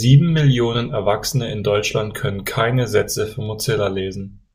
sieben Millionen Erwachsene in Deutschland können keine Sätze für Mozilla lesen.